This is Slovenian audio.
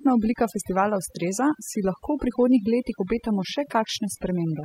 oblika festivala ustreza, si lahko v prihodnjih letih obetamo še kakšne spremembe?